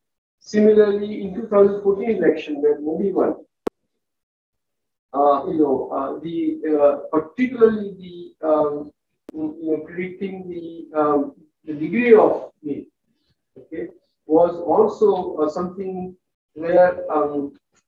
Similarly, in 2014 election, where Modi won, uh, you know, uh, the uh, particularly the um, mm, you know, predicting the, um, the degree of need, okay, was also something where um,